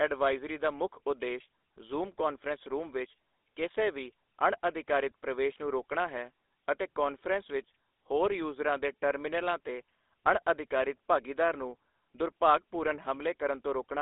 advisory ਦਾ ਮੁੱਖ ਉਦੇਸ਼ ਜ਼ੂਮ ਕਾਨਫਰੰਸ ਰੂਮ ਵਿੱਚ ਕਿਸੇ ਵੀ ਅਣਅਧਿਕਾਰਿਤ ਪ੍ਰਵੇਸ਼ ਨੂੰ ਰੋਕਣਾ ਹੈ ਅਤੇ ਕਾਨਫਰੰਸ ਵਿੱਚ ਹੋਰ ਯੂਜ਼ਰਾਂ ਦੇ ਟਰਮੀਨਲਾਂ ਤੇ ਅਣਅਧਿਕਾਰਿਤ ਭਾਗੀਦਾਰ ਨੂੰ ਦੁਰਭਾਗਪੂਰਨ ਹਮਲੇ ਕਰਨ ਤੋਂ ਰੋਕਣਾ